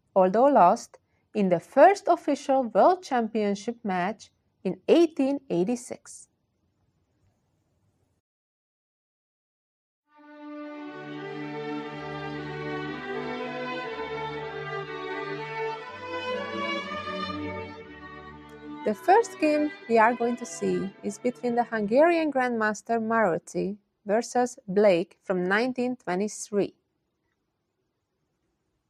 although lost, in the first official World Championship match in 1886. The first game we are going to see is between the Hungarian Grandmaster Maróti versus Blake from 1923.